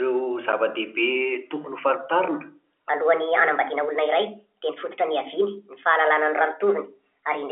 Ireo zavadehibe tokony ho fa-antarina alohan'ny hanambadiana olona iray dia ny fototra niaviany, ny fahalalàna norantoviny, ary